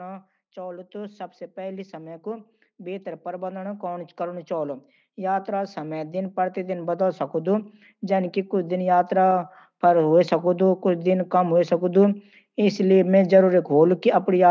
करणा चाहा या अपने समय का बेहतर प्रबंधन करना चाहा। यात्रा का समय दिन-प्रतिदिन बदल सकद, जैसे कछ दिन ज्यादा यात्रा हो सकद और कछ दिन कम। इसलिये यो जरूरी होलू कि तैं अपनी